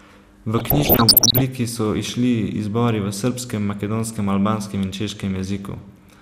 V knjižni obliki so izšli izbori v srbskem, makedonskem, albanskem in češkem jeziku.